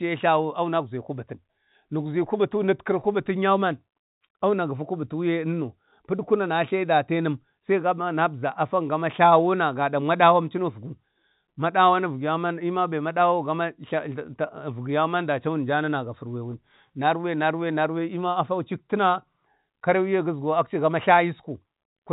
yee tlawo awunakza kupbatun nekzi kupbutu na wunitkiri kupbatu yauman awuna gafati kupbutun kuyee enno pudkwan wunatle datenen wunabza afan gama tlanawo na gadak madawam cuno efvu madawani ekvayauman eenam be madawo gamaye tla tak vuyaoman daci jana nagafu erwaiwu, narwan narwain arwaim eema afa ciktina karewuye gizgo akci gama tla esku